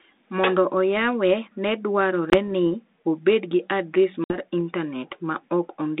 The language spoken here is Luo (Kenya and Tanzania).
Mondo oyawe, ne dwarore ni obed gi adres intanet ma ok